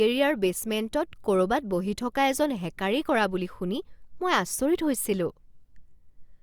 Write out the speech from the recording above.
বুলগেৰিয়াৰ বেছমেণ্টত ক'ৰবাত বহি থকা এজন হেকাৰেই কৰা বুলি শুনি মই আচৰিত হৈছিলো।